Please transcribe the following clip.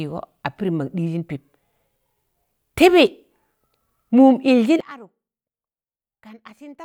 kịịgọ a pịdịm mog dịjịn pịp. Tịbị mụụm ịljịn adụk kan asịn da